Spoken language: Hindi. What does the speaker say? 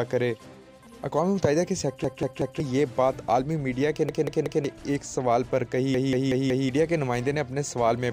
करे अकवा मुतहदा के सेक्रटरी जनरल ने यह बात आलमी मीडिया के नुमाइंदे के एक सवाल पर कही आलमी मीडिया के नुमाइंदे ने अपने सवाल में